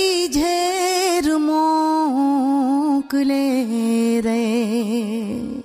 ઝેર મોકલે રે